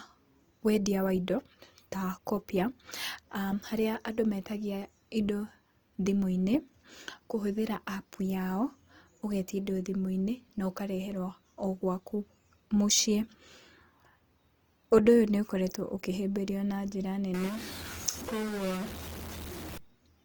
wendia wa indo ta Copia, harĩa andũ metagia indo, thimũinĩ kũhũthĩra apu yao, ũgetia indo thimũ-inĩ, nokareherwo o gwaku mũciĩ. Ũndũ ũyũ nĩ ũkoretwo ũkĩhĩmbĩrio na njĩra nene koguo